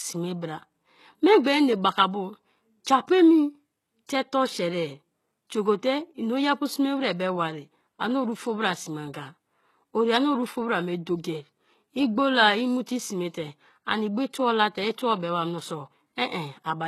sme bra memgba enebaka bo; japu emi te torsheri te gote ini oyibo sme ware be wari ani oru fubara sme anga; ori na oru fubara me dokiari i gbola-a i mu te i sme te; ani bo i tuo la te; i tuo be ma mioso eeh eh amari